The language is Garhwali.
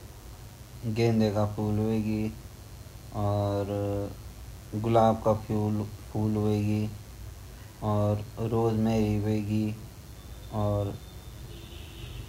गढ़वाल मा मैक्सिमम बुरासा फूल वांडा बुरास, गुलाब ची गेंदा छिन और प्यूली का फूल भोत सुन्दर वॉन्डा गढ़वाल मा अर येसे से ज़्यादा ता मीते भ्रामकमल